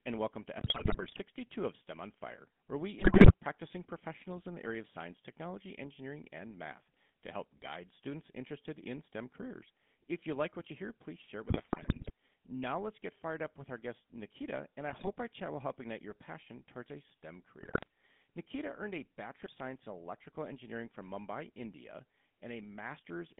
and welcome to episode number 62 of STEM on Fire, where we interview practicing professionals in the area of science, technology, engineering, and math to help guide students interested in STEM careers. If you like what you hear, please share it with a friend. Now let's get fired up with our guest, Nikita, and I hope our chat will help ignite your passion towards a STEM career. Nikita earned a Bachelor of Science in Electrical Engineering from Mumbai, India, and a Master's in